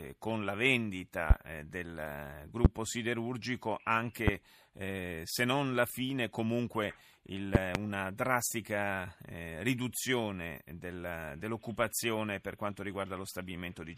eh, con la vendita eh, del eh, gruppo siderurgico anche se non la fine comunque il, una drastica riduzione del, dell'occupazione per quanto riguarda lo stabilimento di